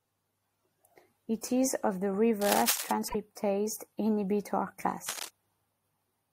It is of the reverse transcriptase inhibitor class.